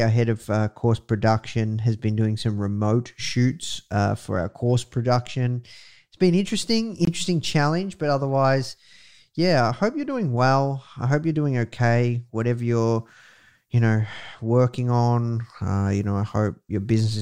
our head of uh, course production, has been doing some remote shoots uh, for our course production. It's been interesting, interesting challenge, but otherwise, yeah, I hope you're doing well. I hope you're doing okay, whatever you're you know, working on. Uh, you know, I hope your business